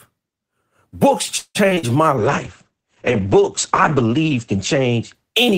Books change my life, and books I believe can change